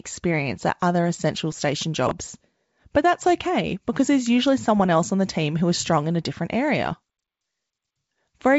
experience at other essential station jobs. But that's okay because there's usually someone else on the team who is strong in a different area. For